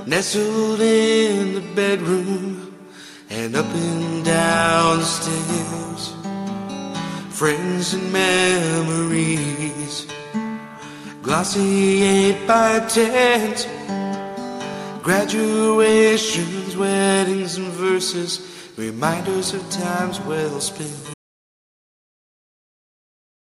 nestled in the bedroom, and up and down the stairs. Friends and memories, glossy eight by tens, graduations, weddings, and verses, reminders of times well spent.